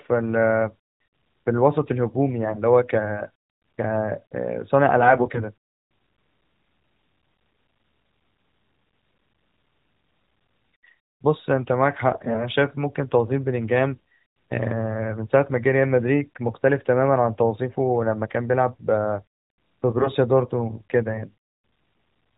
في ال... في الوسط الهجومي يعني اللي هو ك ك آه، صانع العاب وكده بص انت معاك حق يعني انا شايف ممكن توظيف بلينجهام آه، من ساعة ما جه ريال مدريد مختلف تماما عن توظيفه لما كان بيلعب آه، في بروسيا دورتموند كده يعني